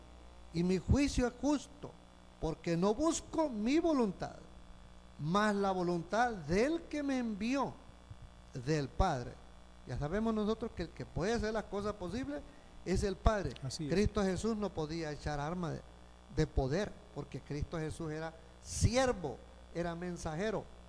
y mi juicio es justo, porque no busco mi voluntad, más la voluntad del que me envió, del Padre. Ya sabemos nosotros que el que puede hacer las cosas posibles es el Padre. Cristo Jesús no podía echar armas de, de, poder, porque Cristo Jesús era siervo, era mensajero